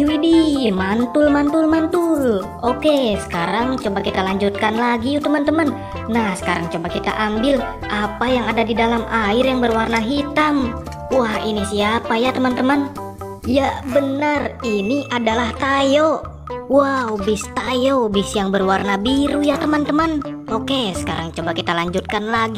widih, mantul, mantul, mantul. Oke, sekarang coba kita lanjutkan lagi yuk teman-teman. Nah, sekarang coba kita ambil apa yang ada di dalam air yang berwarna hitam. Wah, ini siapa ya teman-teman? Ya benar, ini adalah Tayo. Wow, bis Tayo, bis yang berwarna biru ya teman-teman. Oke, sekarang coba kita lanjutkan lagi